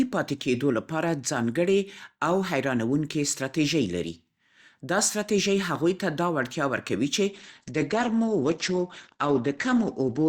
پاتې کېدو لپاره ځانګړې او حیرانوونکې ستراتیژۍ لري. دا ستراتیژۍ هغوی ته دا وړتیا ورکوي چې د ګرمو، وچو او د کمو اوبو